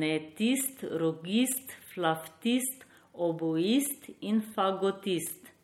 klarinetist, rogist, flavtist, oboist in fagotist.